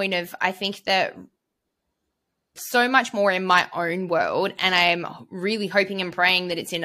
of I think that so much more in my own world and i'm really hoping and praying that it's in